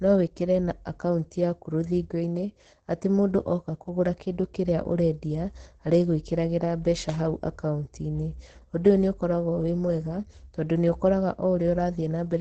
nowĩkĩre akaũnti yaku rũthingo-inĩ, atĩ mũndũ oka kũgũra kĩrĩa ũrendia, arĩgũĩkĩragĩra mbeca hau akaũnti-inĩ. Ũndũ ũyũ nĩ ũkoragwo wĩmwega, tondũ nĩ ũkoraga oũrĩa ũrathiĩ nambere